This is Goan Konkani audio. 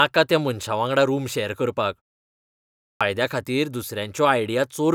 नाका त्या मनशावांगडा रूम शॅर करपाक. फायद्याखातीर दुसऱ्यांच्यो आयडिया चोरपी